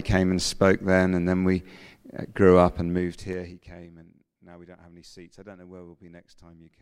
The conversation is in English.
came and spoke then, and then we uh, grew up and moved here. He came, and now we don't have any seats. I don't know where we'll be next time you